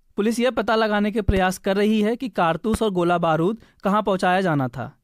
police यह पता लगाने के प्रयास कर रही है कि कारतूस और गोला बारूद कहाँ पहुँचाया जाना था